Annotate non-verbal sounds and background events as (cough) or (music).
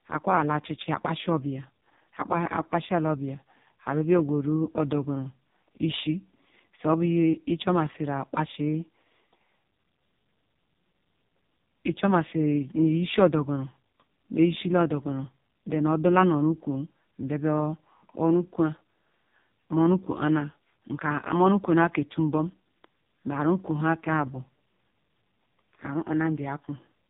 akeasie akpasia obie okpasida obia abia gworu odogoru akpesi (hesitation) yishi odogira odula nu oruoru ibia rukwea nwru kwona mo Ruku ona ke otu ubom nbia rukwoha ka abo anu ame aku